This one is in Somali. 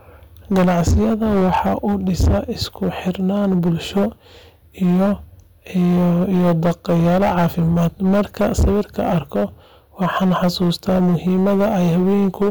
Ganacsigeeda waxa uu dhisaa isku xirnaan bulshada ah iyo dhaqaalaha xaafadda. Markaan sawirkaas arko, waxaan xasuustaa muhiimada ay haweenku